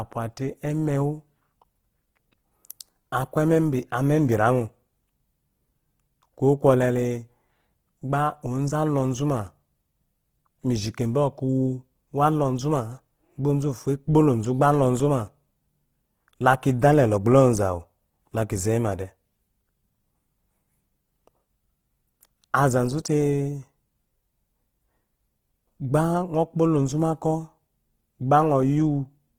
aku amebiramo kuwo kwɔlele gba ozu alɔzuma mijike bwoyi uwu alɔzuma gba ozufo ekpolozu gba alɔzuma laki dala elɔgbulɔ yi ozuawu laki ziyimade azazute gba ngo kpolo ozubakwɔ gba ngo yiwu